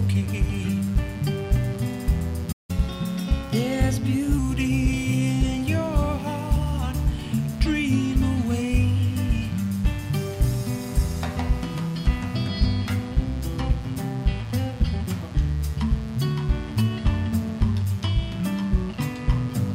beauty